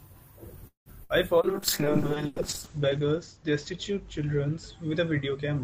I followed slum dwellers, beggars, destitute children with a video camera.